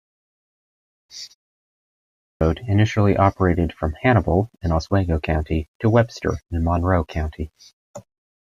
railroad initially operated from Hannibal in Oswego County to Webster in Monroe County.